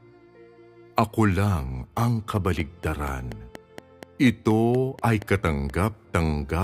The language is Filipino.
Ako lang ang kabaligtaran. Ito ay katanggap-tanggap